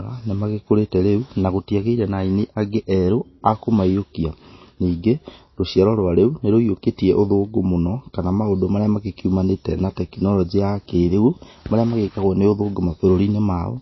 nĩ magĩkũrĩte rĩu na gũtiagĩire na aini angĩ erũ a kũmayĩũkia. Ningĩ rũciaro rwa rĩu nĩ rũyĩũkĩtie ũthũngũ mũno, kana maũndũ marĩa magĩkiumanĩte na tekinoronjĩ ya kĩrĩu, marĩa magĩkagwo nĩ ũthũngũ mabũrũri-inĩ mao,